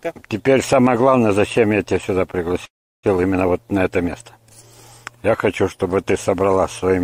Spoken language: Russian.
Теперь самое главное, зачем я тебя сюда пригласил, именно вот на это место. Я хочу, чтобы ты собрала своими